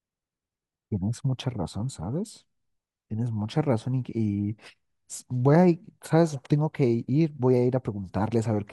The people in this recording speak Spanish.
Tienes mucha razón, ¿sabes? Tienes mucha razón y, s- Voy a ir, ¿sabes? Tengo que ir, voy a ir a preguntarles a ver qué,